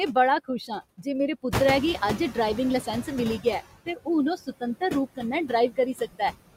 बड़ा खुश आं जे मेरे पुत्तरै गी अज्ज ड्राइविंग लाइसैंस मिली गेआ ऐ ते हून ओह् सुतंतर रूप कन्नै ड्राइव करी सकदा ऐ।